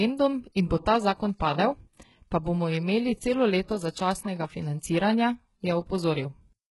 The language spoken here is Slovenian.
referendum in bo ta zakon padel, pa bomo imeli celo leto začasnega financiranja, je opozoril.